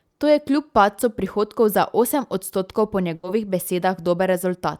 To je kljub padcu prihodkov za osem odstotkov po njegovih besedah dober rezultat.